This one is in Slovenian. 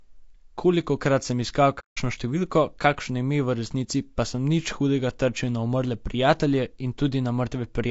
Kolikokrat sem iskal kakšno številko, kakšno ime v resnici, pa sem nič hudega trčil na umrle prijatelje in tudi na mrtve